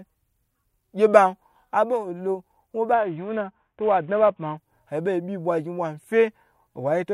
gye ban boho lo nho ba zhin to wa dna ba pma n, hoba gye byi gni woto to aye